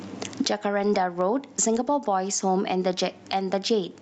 Jacaranda Road Singapore Boys' Home and the and The Jade